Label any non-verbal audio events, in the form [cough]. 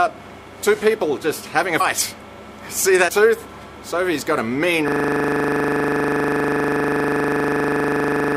two people just having a fight. [laughs] See that tooth? Sophie's got a mean